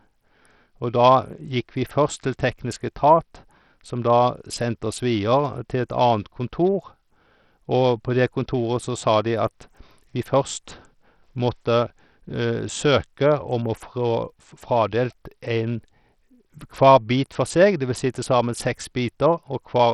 Og da gikk vi først til teknisk etat, som da sendte oss videre til et annet kontor, og på det kontoret så sa de at vi først måtte søke om å frå få fradelt en v kvar bit for seg, det vil si til sammen seks biter, og kvar